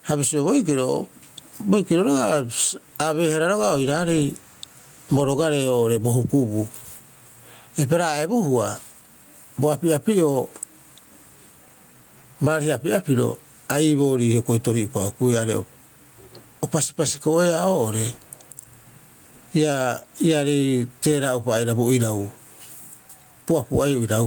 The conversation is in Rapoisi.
Ha bisio boikiro, boikiro roga'a a abeehara roga'a oiraarei borogare oo'ore bo hukubuu. Eipaareha a ebuhua bo api'api'oo baariha api'apiro a iiborii tori'upa hukuia are opaipasi ko'eea oo'ore iarei teera'upa aira bo irau pu'apu'aiu